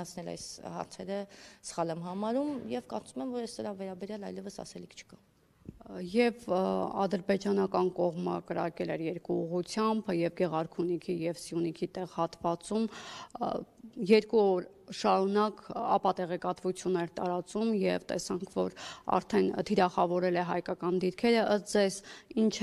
այս հարցերը սխալ եմ համարում եւ կարծում եմ, որ այս սրա վերաբերյալ այլևս ասելիք չկա։ Եվ ադրբեջանական կողմը կրակել էր երկու ուղությամբ եւ Գեղարքունիքի եւ Սյունիքի տեղ հատվածում երկու օր շարունակ ապատեղեկատվություն էր տարածում եւ տեսանք, որ արդեն թիրախավորել է հայկական դիրքերը ըստ ձեզ, ինչ